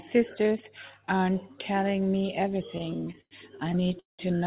sisters aren’t telling me everything I need to